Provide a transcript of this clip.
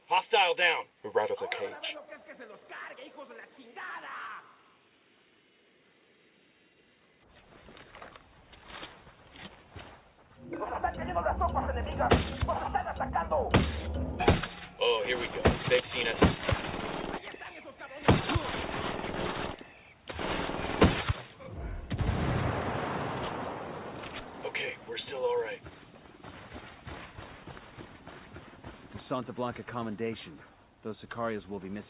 Hostile down. We rattle the cage. Oh, here we go. They've seen us. We're still all right. It's a Santa Blanca commendation. Those Sicarios will be missing